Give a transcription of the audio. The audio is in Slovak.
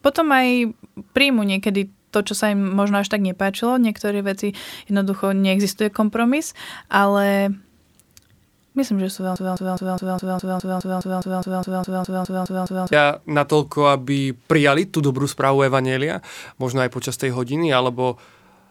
potom aj príjmu niekedy to, čo sa im možno až tak nepáčilo. Niektoré veci jednoducho neexistuje kompromis, ale myslím, že sú veľmi natoľko, aby prijali tú dobrú správu Evanelia, možno aj počas tej hodiny, alebo